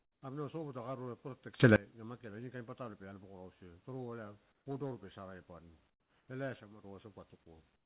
Amela sopo taka oro protext inai na makere kain patalo pe aloboko rausudia turu oliai podo repa saigai pan elaiasa umado wasagu kai tuku-ua.